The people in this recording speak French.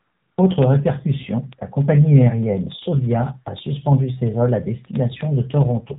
Autre répercussion, la compagnie aérienne Saudia a suspendu ses vols à destination de Toronto.